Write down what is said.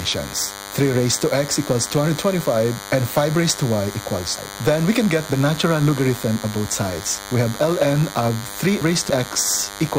equations. 3 raised to x equals 225 and 5 raised to y equals Then we can get the natural logarithm of both sides. We have ln of 3 raised to x